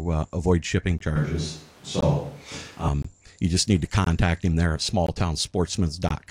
uh, avoid shipping charges. So. Um, you just need to contact him there at smalltownsportsmans.com,